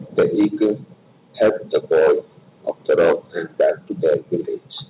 the eagle, helped the boys off the rock and back to their village.